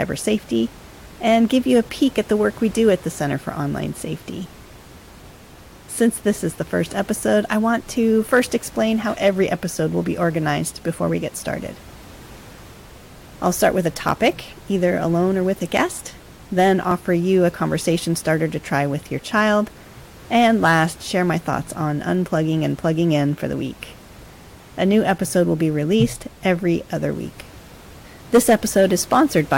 safety, and give you a peek at the work we do at the Center for Online Safety. Since this is the first episode, I want to first explain how every episode will be organized before we get started. I'll start with a topic, either alone or with a guest, then offer you a conversation starter to try with your child, and last, share my thoughts on unplugging and plugging in for the week. A new episode will be released every other week. This episode is sponsored by